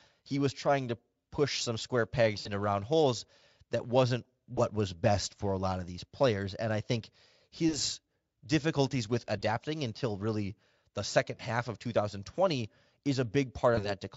he was trying to push some square pegs into round holes that wasn't what was best for a lot of these players. And I think his difficulties with adapting until really the second half of 2020 is a big part that